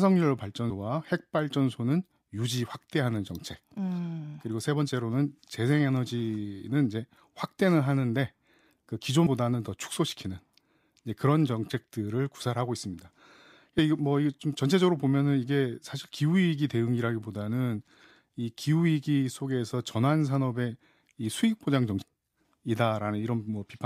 화석연료 발전소와 핵 발전소는 유지 확대하는 정책. 음. 그리고 세 번째로는 재생에너지는 이제 확대는 하는데 그 기존보다는 더 축소시키는 이제 그런 정책들을 구사하고 있습니다. 그래서 이거 뭐 이게 좀 전체적으로 보면은 이게 사실 기후 위기 대응이라기보다는 이 기후 위기 속에서 전환 산업의 이 수익 보장 정책이다라는 이런 뭐